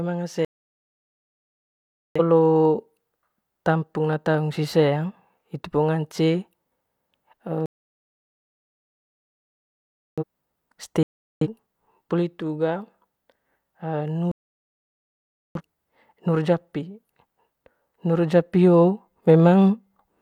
manga seng mungkinolo tamping taung sit seng hitu po ngacne stik poli hitu ga nuru nuru japi nuru japi hoo memang